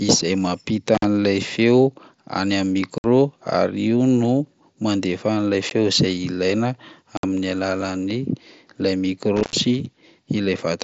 izay mampita an'ilay feo any amin'ny micro ary io no mandefa an'lay feo zay ilaina amin'ny alalan'ny lay micro sy ilay vata